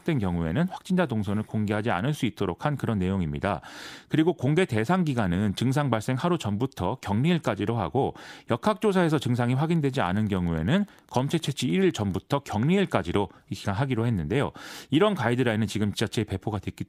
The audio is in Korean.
경우에는 확진자 동선을 공개하지 않을 수 있도록 한 그런 내용입니다. 그리고 공개 대상 기간은 증상 발생 하루 전부터 격리일까지로 하고 역학조사에서 증상이 확인되지 않은 경우에는 검체 채취 1일 전부터 격리일까지로 기간하기로 하기로 했는데요. 이런 가이드라인은 지금 지자체에 배포가 됐기